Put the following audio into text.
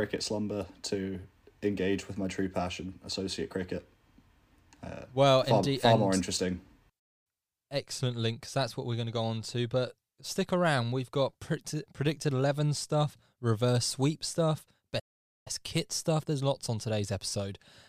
cricket slumber to engage with my true passion, associate cricket. Uh, well, far, indeed, far more interesting. Excellent links. That's what we're going to go on to. But stick around. We've got pred- predicted eleven stuff, reverse sweep stuff, best kit stuff. There's lots on today's episode.